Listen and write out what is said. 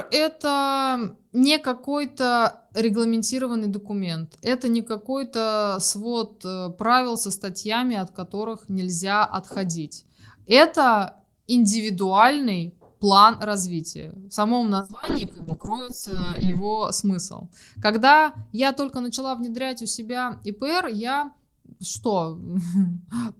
это не какой-то регламентированный документ, это не какой-то свод э, правил со статьями, от которых нельзя отходить. Это индивидуальный план развития. В самом названии как бы кроется его смысл. Когда я только начала внедрять у себя ИПР, я что?